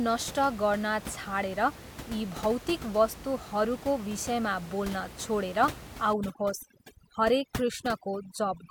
नष्ट गर्न छाडेर यी भौतिक वस्तुहरूको विषयमा बोल्न छोडेर, आउनुहोस्, हरे कृष्णको जप